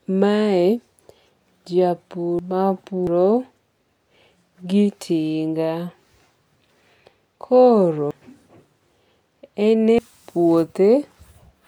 mae japur mapuro gi tinga. Koro ene puothe